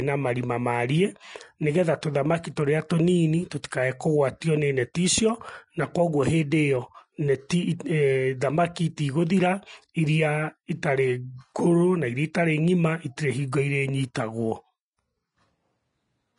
marima mariĩ, nĩgetha tũthamaki tũrĩa tũnini tũtikae kũgwatio nĩ neti icio, na kuoguo hĩndĩ ĩyo, neti thamaki itigũthira, iria itarĩ ngũrũ na iria itarĩ ng'ima itirĩ hingo irĩnyitagũo.